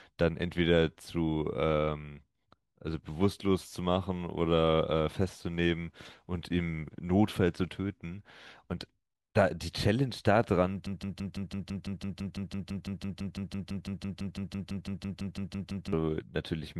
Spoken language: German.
dann entweder zu ähm, also bewusstlos zu machen oder äh, festzunehmen und im Notfall zu töten. Und da, die Challenge da dran, die du natürlich